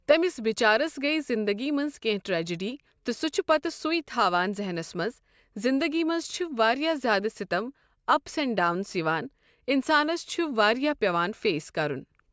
تٔمِس بِچارَس گٔیَس زِندگی منٛز کیٚنٛہہ ٹرٛیجڈی تہٕ سُہ چُھ پتہ سوٗے تھاوان سوٗے تھاوان ذٮ۪ہنَس منٛز زندگی منٛز چھِ واریاہ زیادٕ سِتَم اَپ ڈاونٕز چھِ یِوان انسانَس چھ واریاہ پٮ۪وان فیس کَرُن.